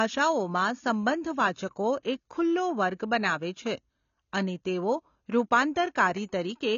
ભાષાઓમાં, સંબંધવાચકો એક ખુલ્લો વર્ગ બનાવે છે અને તેઓ રૂપાંતરકારી તરીકે